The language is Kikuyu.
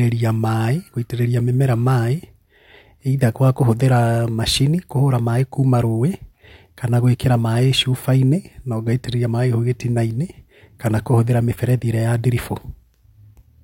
maĩ gũitĩrĩria mĩmera maĩ either kwakũhũthĩra macini kũhũra maĩ kuuma rũĩ, kana gwĩkĩra maĩ cubainĩ na ũgaitĩrĩria maĩ hau gĩtinainĩ kana kũhũthĩra mĩberethi ĩrĩa ya ndiribũ.